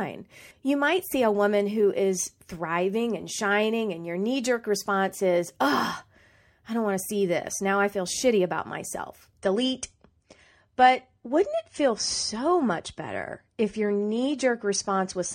You might see a woman who is thriving and shining, and your knee jerk response is, ugh, I don't want to see this. Now I feel shitty about myself. Delete. But wouldn't it feel so much better if your knee jerk response was